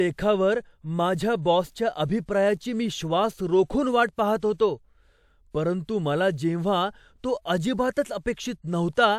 लेखावर माझ्या बॉसच्या अभिप्रायाची मी श्वास रोखून वाट पाहत होतो, परंतु मला जेव्हां तो अजिबातच अपेक्षित नव्हता